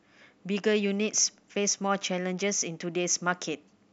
bigger units face more challenges in today's market